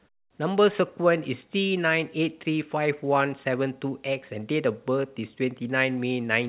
number sequence is T nine eight three five one seven two X and date of birth is twenty nine May